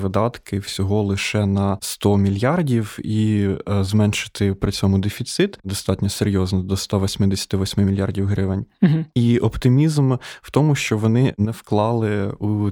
видатки всього лише на 100 мільярдів і е, зменшити при цьому дефіцит достатньо серйозно до 188 мільярдів гривень. Угу. І оптимізм в тому, що вони не вклали у